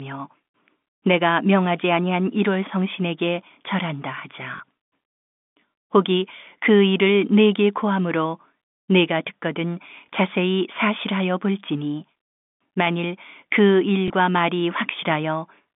내가 명하지 아니한 1월 성신에게 절한다 하자. 혹이 그 일을 내게 고함으로 내가 듣거든 자세히 사실하여 볼지니 만일 그 일과 말이 확실하여